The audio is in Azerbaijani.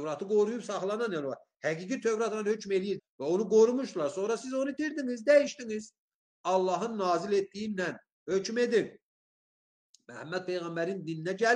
Tövratı koruyup saklanan el var. Həqiqi Tövratla hökm edirdilər ve onu korumuşlar. Sonra siz onu itirdiniz, değiştiniz. Allahın nazil ettiğinden hökm edin. Məhəmməd peyğəmbərin dininə